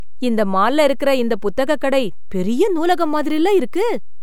இந்த மால்ல இருக்கற இந்த புத்தக கடை, பெரிய நூலகம் மாதிரில இருக்கு...